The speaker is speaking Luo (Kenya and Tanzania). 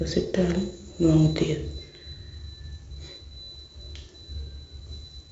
osiptal nwang'o thieth.